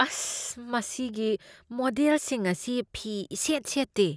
ꯑꯁ! ꯃꯁꯤꯒꯤ ꯃꯣꯗꯦꯜꯁꯤꯡ ꯑꯁꯤ ꯐꯤ ꯏꯁꯦꯠ ꯁꯦꯠꯇꯦ꯫